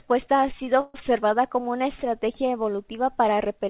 respuesta ha sido observada como una estrategia evolutiva para repeler